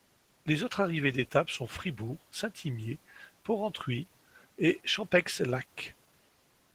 Les autres arrivées d'étape sont Fribourg, Saint-Imier, Porrentruy et Champex-Lac.